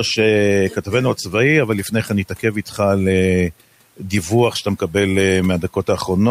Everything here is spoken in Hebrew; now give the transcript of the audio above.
אה, כתבנו הצבאי, אבל לפני כן נתעכב איתך על אה, דיווח שאתה מקבל אה, מהדקות האחרונות,